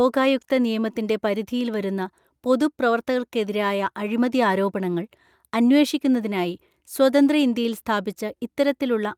ലോകായുക്ത നിയമത്തിന്റെ പരിധിയില്‍ വരുന്ന പൊതു പ്രവര്ത്തകര്‍ക്കെതിരായ അഴിമതിആരോപണങ്ങള്‍ അന്വേഷിക്കുന്നതിനായി സ്വതന്ത്ര ഇന്ത്യയില്‍ സ്ഥാപിച്ച ഇത്തരത്തിലുള്ള